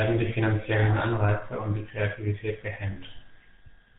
werden die finanziellen Anreize und die Kreativität gehemmt.